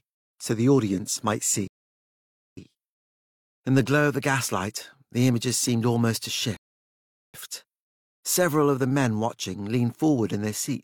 so the audience might see. In the glow of the gaslight, the images seemed almost to shift. Several of the men watching leaned forward in their seats,